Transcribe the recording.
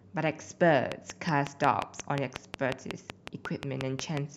but experts cast doubts on expertise equipment and chances